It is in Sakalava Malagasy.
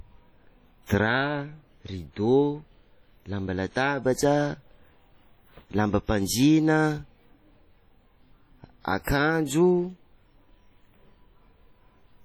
drap, rideau, lamba latabatra, lambam-pandriana, akanjo.